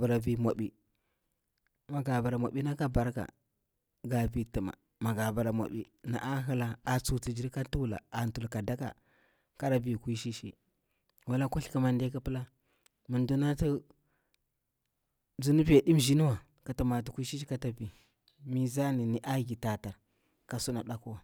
bara vi nmwaɓi, ga bara mmbi naka barka, ga vi tima, mah garbara vi nmwabi na ntunula atsuktigiri kah tuwah, ntul kadaƙa kah vi kwai shi- shi. walah kuthli kumade ƙupala madunati bunubi adi njiniwa kati mati ƙwai shishi kata vi mizanini ayi tahtar ka sun nɗakwa.